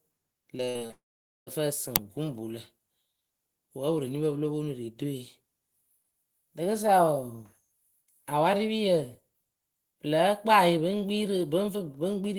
lǝ fɨ ǝsɨŋ guŋpolǝ wǝ́ oporonipǝ pɨ lóo pwo onuŋ ridoe rɨkɨsa wǝǝ awarɨpiyǝ pɨ láa kpaa yɨ pɨŋ kpii rɨ bɨŋ fɨ pɨŋ kpii rɨ